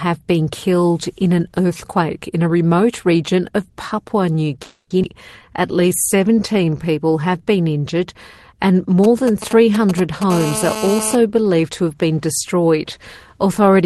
have been killed in an earthquake in a remote region of Papua New Guinea. At least 17 people have been injured, and more than 300 homes are also believed to have been destroyed. Authorities